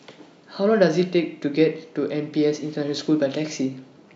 How Long Does IT Take to get to N P S International School By Taxi